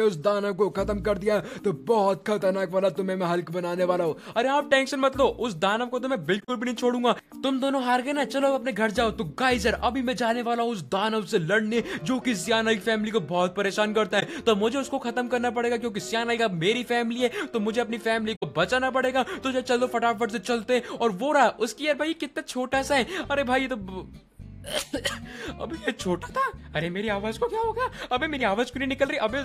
उस दानव को खत्म कर दिया तो बहुत बहुत खतरनाक वाला तुम्हें मैं हल्क बनाने वाला हूँ अरे आप टेंशन मत लो उस दानव को तो मैं बिल्कुल भी नहीं छोड़ूंगा तुम दोनों हार गए ना चलो अपने घर जाओ तो गाइजर अभी मैं जाने वाला हूँ उस दानव से लड़ने जो कि सियाना की फैमिली को बहुत परेशान करता है तो मुझे उसको खत्म करना पड़ेगा क्योंकि सियाना का मेरी फैमिली है तो मुझे अपनी फैमिली को बचाना पड़ेगा तो चलो फटाफट से चलते और वो रहा उसकी यार भाई कितना छोटा सा है अरे भाई ये तो अबे ये छोटा था अरे मेरी आवाज को क्या हो गया अबे मेरी आवाज क्यों नहीं निकल रही अबे